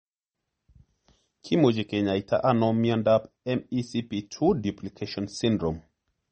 Kimuche kinyaita anao iondap MECP2 duplication syndrome?